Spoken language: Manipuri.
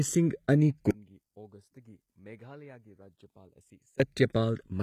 ꯂꯤꯁꯤꯡ ꯑꯅꯤ ꯁꯇ꯭ꯌ ꯄꯥꯜ